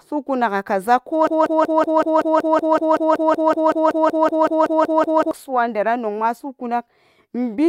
soko naga kaza koh soran deran nomma so onak invet